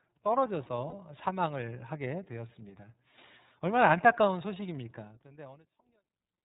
떨어져서 사망을 하게 되었습니다. 얼마나 안타까운 소식입니까? 그런데 어느 청년이